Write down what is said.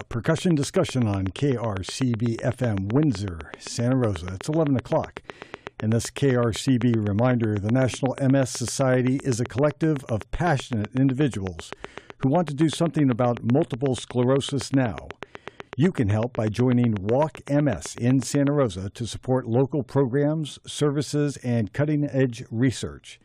uh, percussion discussion on KRCB FM Windsor, Santa Rosa. It's 11 o'clock. And this KRCB reminder the National MS Society is a collective of passionate individuals who want to do something about multiple sclerosis now. You can help by joining Walk MS in Santa Rosa to support local programs, services, and cutting edge research.